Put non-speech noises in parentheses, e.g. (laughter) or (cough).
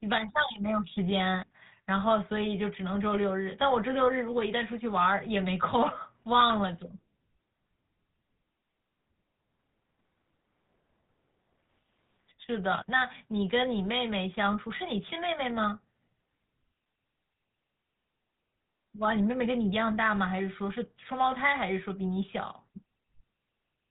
晚上也没有时间，然后所以就只能周六日。但我周六日如果一旦出去玩儿也没空儿 (laughs) 忘了就。是的，那你跟你妹妹相处，是你亲妹妹吗？哇，你妹妹跟你一样大吗？还是说是双胞胎，还是说比你小？